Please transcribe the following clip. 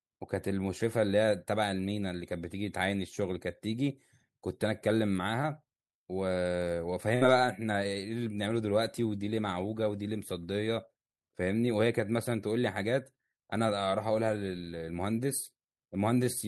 وكانت المشرفة اللي هي تبع المينا اللي كانت بتيجي تعاين الشغل كانت تيجي كنت أنا أتكلم معاها و... وأفهمها بقى إحنا إيه اللي بنعمله دلوقتي ودي ليه معوجة ودي ليه مصدية فاهمني وهي كانت مثلا تقول لي حاجات أنا أروح أقولها لل- للمهندس المهندس